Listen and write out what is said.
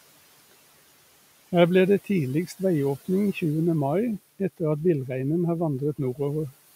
Her blir det tidligst veiåpning 20. mai etter at villreinen har vandret nordover.